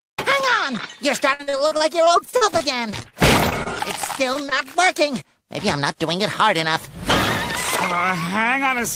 on! You're starting to look like your old self again! It's still not working! Maybe I'm not doing it hard enough. Uh, hang on a